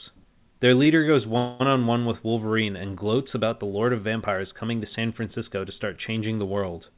Their leader goes one on one with Wolverine and gloats about the Lord of Vampires coming to San Francisco to start changing the world.